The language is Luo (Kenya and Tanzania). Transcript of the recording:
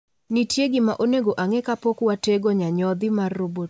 Nitie gima onego ang'e kapok watego nyanyodhi mar robot